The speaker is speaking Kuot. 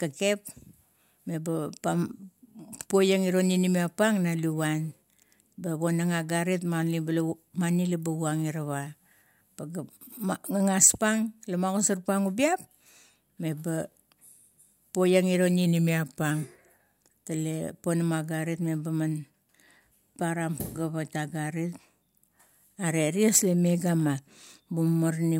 kekep meba poiang ninimiap pang na luvuan. Ponang agarit manilap poiang irava. Pageap, gagas pang la magosar pang meba puiang iro ninimiap pang, tale ponama agarit meba param pageapit agarit. Are ties la i gama, bumamaranim